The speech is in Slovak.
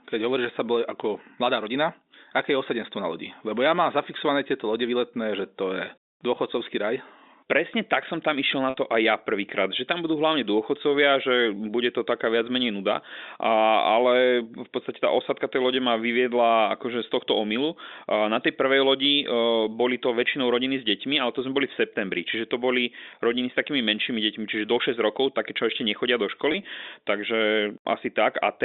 keď hovoríš, že sa boli ako mladá rodina, aké je osadenstvo na lodi? Lebo ja mám zafixované tieto lode výletné, že to je dôchodcovský raj, presne tak som tam išiel na to aj ja prvýkrát, že tam budú hlavne dôchodcovia, že bude to taká viac menej nuda, a, ale v podstate tá osadka tej lode ma vyviedla akože z tohto omylu. A na tej prvej lodi a, e, boli to väčšinou rodiny s deťmi, ale to sme boli v septembri, čiže to boli rodiny s takými menšími deťmi, čiže do 6 rokov, také čo ešte nechodia do školy, takže asi tak. A